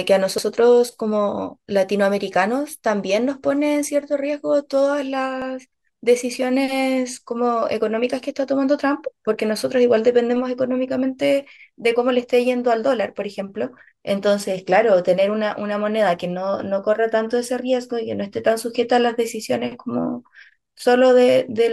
que a nosotros como latinoamericanos también nos pone en cierto riesgo todas las decisiones como económicas que está tomando Trump, porque nosotros igual dependemos económicamente de cómo le esté yendo al dólar, por ejemplo. Entonces, claro, tener una, una moneda que no, no corra tanto ese riesgo y que no esté tan sujeta a las decisiones como solo de, del